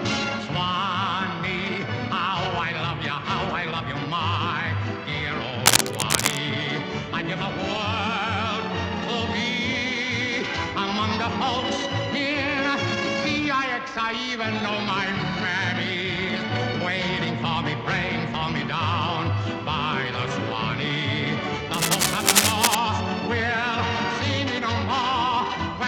Swanee, how I love you, how I love you, my dear old Swanee. i give the world to the folks in the IX. I even know my mammy's waiting for me